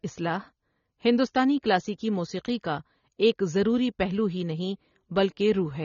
اصلاح، ہندوستانی کلاسیکی موسیقی کا ایک ضروری پہلو ہی نہیں بلکہ روح ہے۔